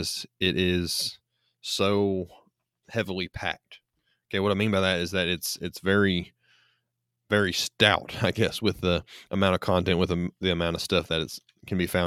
it is so heavily packed. Okay, what I mean by that is that it's it's very very stout, I guess, with the amount of content, with the, the amount of stuff that it's can be found